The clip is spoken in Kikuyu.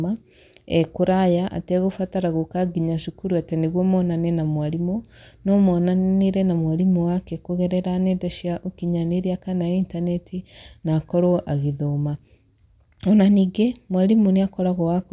ee kũraya, ategũbatara gũũka nginya cukuru atĩ nĩguo monane na mwarimũ. No monanĩre na mwarimũ wake kũgerera nenda cia ũkinyanĩria kana intaneti, na akorwo agĩthoma. Ona ningĩ, mwarimũ nĩ akoragwo wa